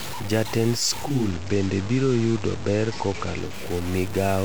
Jatend skul bende biro yudo ber kokalo kuom migao